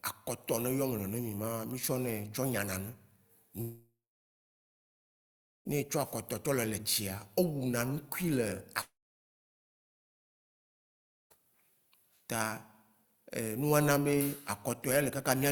akɔtɔ ne yɔnene mi ma mí tsɔ nɛ tsɔ nya na nu, mí Ne etsɔ akɔtɔ tsɔ le le tsia, o wuna nu kui le Ta nua na beŋ akɔtɔ ya ele kaka mía